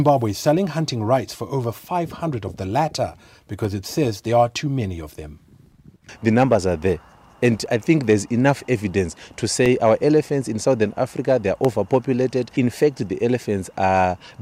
Zimbabwe is selling hunting rights for over 500 of the latter because it says there are too many of them. The numbers are there. And I think there's enough evidence to say our elephants in southern Africa, they are overpopulated. In fact, the elephants are